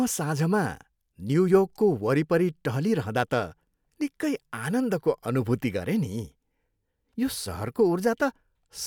साँझमा न्युयोर्कको वरिपरि टहलिरहँदा त निक्कै आनन्दको अनुभुति गरेँ नि। यो सहरको ऊर्जा त